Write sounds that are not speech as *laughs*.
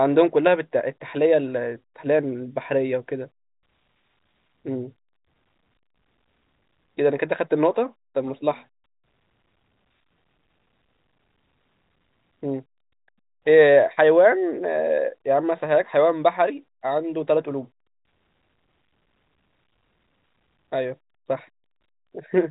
عندهم كلها بالت- التحليه ال- التحليه البحريه وكده مم. كده انا كده خدت النقطه طب مصلحه إيه حيوان آه، يا عم اسهلك حيوان بحري عنده ثلاث قلوب ايوه صح *laughs*